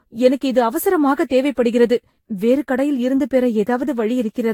எனக்கு இது அவசரமாகத் தேவைப்படுகிறது. வேறு கடையில் இருந்து பெற ஏதாவது வழி இருக்கிறதா?